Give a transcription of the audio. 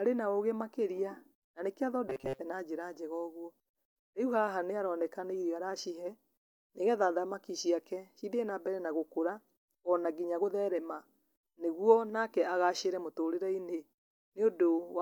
arĩ na ũgĩ makĩria, na kĩo athondekete na njĩra njega ũguo, rĩu haha nĩ aroneka nĩ irio aracihe nĩgetha thamaki ici ciake cithiĩ na mbere na gũkũra ona nginya gũtherema, nĩguo nake agacĩre mũtũrĩre-inĩ nĩ ũndũ wa